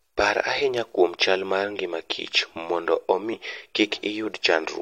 Par ahinya kuom chal mar ngima kich, mondo omi kik iyud chandruok.